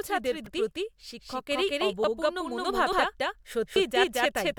ছাত্রছাত্রীদের প্রতি শিক্ষকের এই অবজ্ঞাপূর্ণ মনোভাবটা সত্যি যাচ্ছেতাই!